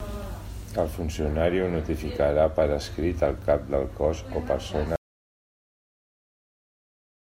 El funcionari ho notificarà per escrit al Cap del Cos o persona